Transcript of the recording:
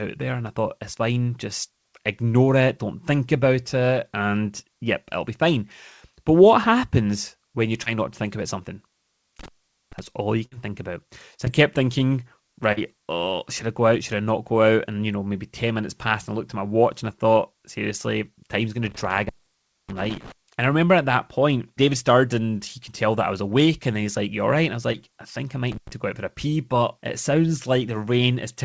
out there. And I thought, it's fine, just ignore it, don't think about it. And yep, it'll be fine. But what happens when you try not to think about something? that's all you can think about. So I kept thinking, right, oh, should I go out? Should I not go out? And, you know, maybe 10 minutes passed and I looked at my watch and I thought, seriously, time's going to And I remember at that point, David started and he could tell that I was awake. And he's like, You all right? And I was like, I think I might to go out for a pee, but it sounds like the rain is